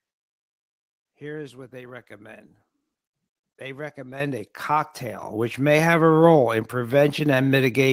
here is what they recommend they recommend a cocktail, which may have a role in prevention and mitigation.